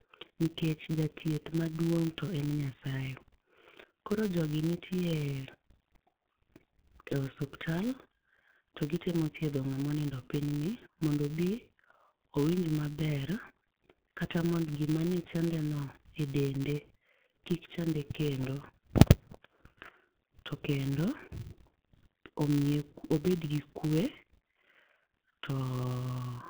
nikech jathieth maduong to en Nyasaye. Koro jo gi nitie e osiptal mond to gi temo thiedho ng'ama onindo e piny ni mondo obi powinj ma ber kata mondo gi ma ne chande no e dende kik chande kendo. To kendo omiye obed gi kwe ,to